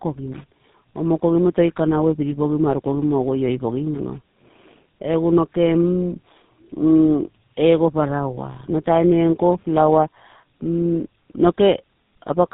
omokogin, omokogimo toi kanaue piripogimo toi egu arukogimo oioipogim, eego flour, nno tainolo, noke apakamo